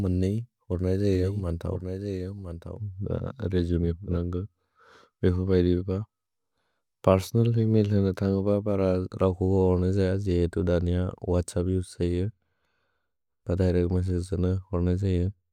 मन्नि होद्ने जेय। मन्तौ, रेजुमे पनन्गु। भेहु बैरिब् ब। पेर्सोनल् एमैल्स् न थन्गु ब। पर रौकु होद्ने जेय जिहेतु दनिअ। व्हत्सप्प् उसे जेय। त दिरेच्त् मेस्सगे जेन होद्ने जेय।